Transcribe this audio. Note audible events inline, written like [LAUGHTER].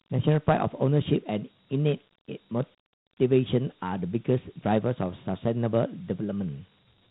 national pride of ownership and innate it motivation are the biggest drivers of sustainable [UNINTELLIGIBLE]